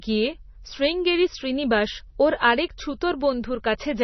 গিয়ে, শ্রীঙ্গেরি শ্রীনিবাস, ওর আরেক ছুতোর বন্ধুর কাছে